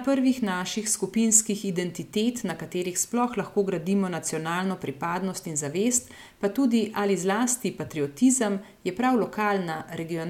prvih naših skupinskih identitet, na katerih sploh lahko gradimo nacionalno pripadnost in zavest, pa tudi ali zlasti patriotizem, je prav lokalna,